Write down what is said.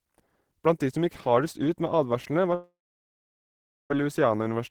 Blant de som gikk hardest ut med advarslene ved Louisiana-universitetet.